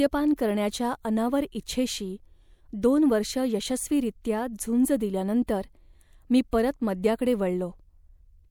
मद्यपान करण्याच्या अनावर इच्छेशी दोन वर्षं यशस्वीरित्या झुंज दिल्यानंतर मी परत मद्याकडे वळलो